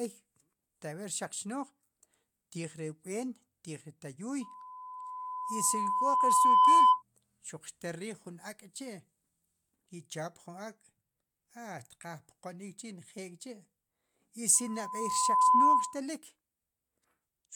teelb'ik rxaq chnooj, xtiij re ub'een. xtiij re'tayuuy. y sik'k'o qe rsu'kiil, xuq xtel riij jun ak'k'chi' i tchaap jun ak' a xqqaak jk'on iik chi' njeel k'chi' y si nab'ey rxaq chnooj xtelik.